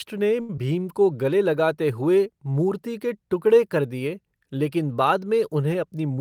ने भीम को गले लगाते हुए मूर्ति के टुकड़े कर दिए, लेकिन बाद में उन्हें अपनी